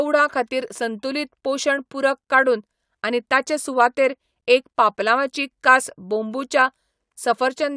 प्रौढां खातीर संतुलित पोशण पूरक काडून आनी ताचे सुवातेर एक पापलांवाची कास बोंबुचा सफरचंद